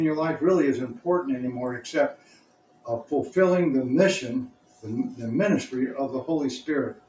your life really is important anymore except uh, fulfilling the mission, the, the, ministry of the Holy Spirit.